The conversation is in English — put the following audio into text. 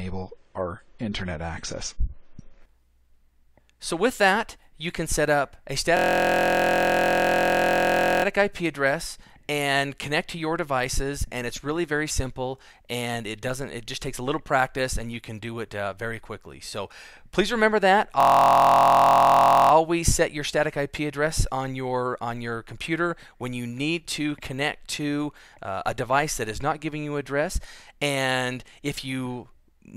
re-enable our Internet access. So with that, you can set up a static IP address and connect to your devices and it's really very simple and it doesn't it just takes a little practice and you can do it uh, very quickly so please remember that always set your static IP address on your on your computer when you need to connect to uh, a device that is not giving you address and if you